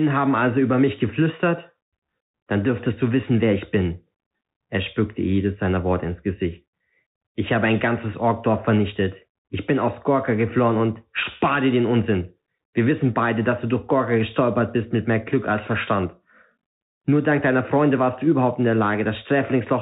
haben also über mich geflüstert? Dann dürftest du wissen, wer ich bin. Er spückte jedes seiner Worte ins Gesicht. Ich habe ein ganzes Orkdorf vernichtet. Ich bin aus Gorka geflohen und spar dir den Unsinn. Wir wissen beide, dass du durch Gorka gestolpert bist mit mehr Glück als Verstand. Nur dank deiner Freunde warst du überhaupt in der Lage, das Sträflingsloch